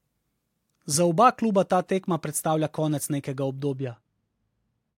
Za oba kluba ta tekma predstavlja konec nekega obdobja.